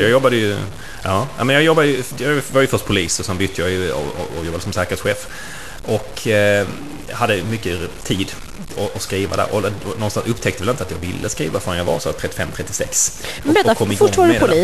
Jag jobbade ju Ja, men jag, jobbade ju, jag var ju först polis och sen bytte jag ju och, och, jobbade som säkerhetschef. Och eh, hade mycket tid att skriva där. Och, och någonstans upptäckte väl inte att jag ville skriva förrän jag var så 35-36. Men berätta, fort var du polis.